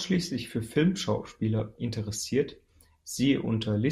ausschließlich für Filmschauspieler interessiert: siehe unter "Liste